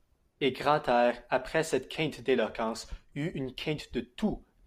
Et Grantaire, après cette quinte d’éloquence, eut une quinte de toux,